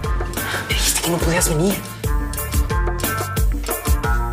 Me dijiste que no podías venir.